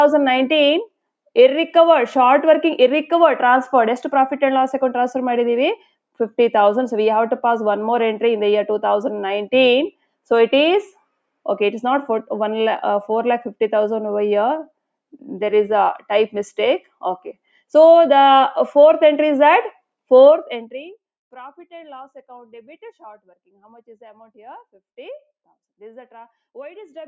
2019 it recover short working It recover transfer. Profit profit and loss transfer transfer made. Thousand so we have to pass one more entry in the year two thousand nineteen so it It is okay it is four four one four lakh fifty there is a type mistake okay so the fourth entry is that fourth entry profit and loss account debit short working how much is the amount here 50000 this is the why it is